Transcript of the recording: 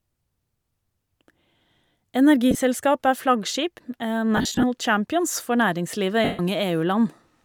Energiselskap er flaggskip, «national champions», for næringslivet mange EU-land.